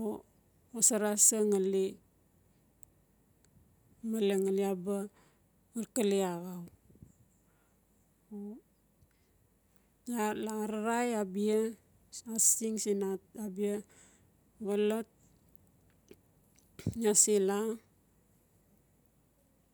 o xosara sa ngali male ngali iaa ba xalkale axau iaa la ararai abia asising siin abia xolot ase laa